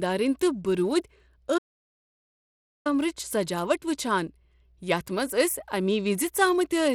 خاندارینِۍ تہٕ بہٕ روٗدۍ کمرٕچہِ سجاوٹ وچھان یتھ منز أسۍ امی وزِ ژامٕتۍ ٲسۍ